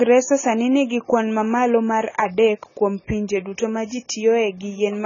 Ingresa sani nigi kwan mamalo mar adek kuom pinje duto ma ji tiyoe gi yien